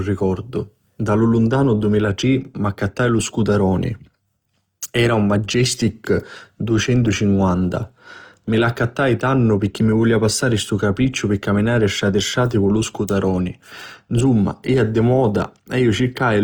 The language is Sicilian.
ricordu. Nta lu luntanu dumilatrì m'accattai lu scuteruni, era un magiestic ducentucinquanta. Mi l'accattai tannu pirchì mi vulia passari stu capricciu di caminari strati strati cu lu scuteruni. Nsumma jia di moda e iu carvarcai